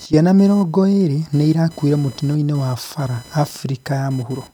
ciana mĩrongo ĩrĩ nĩirakuire mũtino-inĩ wa bara Afrika ya mũhuro